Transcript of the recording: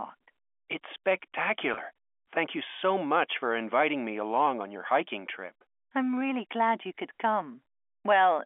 It's spectacular. Thank you so much for inviting me along on your hiking trip. I'm really glad you could come. Well,